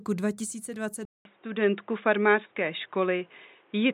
roku 2022 studentku farmářské školy Jitku